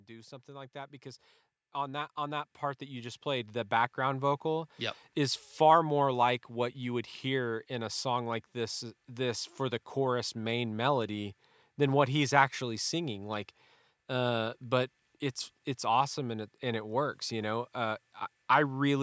do something like that because on that on that part that you just played, the background vocal yep. is far more like what you would hear in a song like this this for the chorus main melody than what he's actually singing. Like uh, but it's it's awesome and it and it works. You know, uh, I, I really